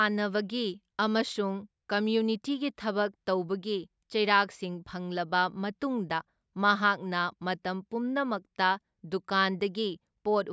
ꯄꯥꯟꯅꯕꯒꯤ ꯑꯃꯁꯨꯡ ꯀꯝꯌꯨꯅꯤꯇꯤꯒꯤ ꯊꯕꯛ ꯇꯧꯕꯒꯤ ꯆꯩꯔꯥꯛꯁꯤꯡ ꯐꯪꯂꯕ ꯃꯇꯨꯡꯗ ꯃꯍꯥꯛꯅ ꯃꯇꯝ ꯄꯨꯝꯅꯃꯛꯇ ꯗꯨꯀꯥꯟꯗꯒꯤ ꯄꯣꯠ